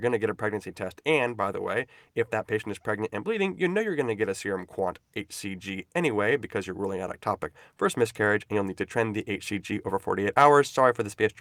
going to get a pregnancy test. And by the way, if that patient is pregnant and bleeding, you know you're going to get a serum quant HCG anyway because you're ruling out ectopic first miscarriage and you'll need to trend the HCG over 48 hours. Sorry for the spaced